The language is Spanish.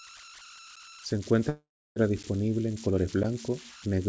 Se encuentra disponible en colores blanco, negro